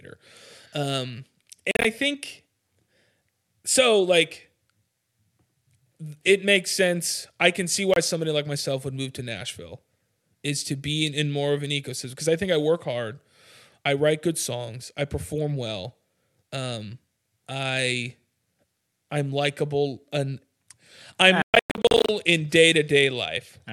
Um, and I think so, like, it makes sense. I can see why somebody like myself would move to Nashville, is to be in, in more of an ecosystem. Because I think I work hard, I write good songs, I perform well, um, I, I'm likable and. I'm ah. likable in day to day life. All